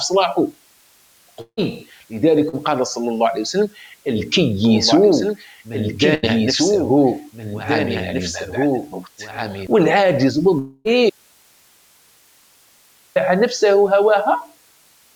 صلاحه قوي لذلك قال صلى الله عليه وسلم الكيس من دان نفسه وعمل لما بعد الموت والعاجز والضعيف اتبع نفسه هواها